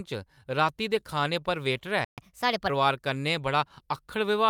च राती दे खाने पर वेटरै साढ़े परोआर कन्नै बड़ा अक्खड़ ब्यहार